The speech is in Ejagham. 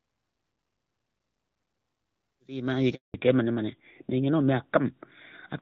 di na abhon ama, o bholk ane ama. Ano na e ri e yima erik ka emǝmemǝne. Mme nnyen ome a kǝm a